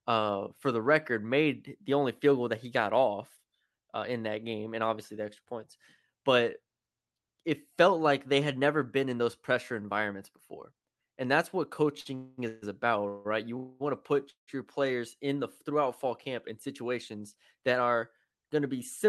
uh, for the record, made the only field goal that he got off uh, in that game, and obviously the extra points. But it felt like they had never been in those pressure environments before, and that's what coaching is about, right? You want to put your players in the throughout fall camp in situations that are going to be